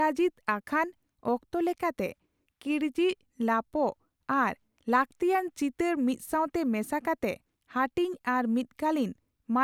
ᱟᱠᱷᱟᱱ, ᱚᱠᱛᱚ ᱞᱮᱠᱟᱛᱮ ᱠᱤᱡᱽᱲᱤᱡ ᱞᱟᱯᱚᱜ ᱟᱨ ᱞᱟᱹᱠᱛᱤᱭᱟᱱ ᱪᱤᱛᱟᱹᱨ ᱢᱤᱫᱥᱟᱣᱛᱮ ᱢᱮᱥᱟ ᱠᱟᱛᱮᱜ ᱦᱟᱹᱴᱤᱧ ᱟᱨ ᱢᱤᱫᱠᱟᱞᱤᱱ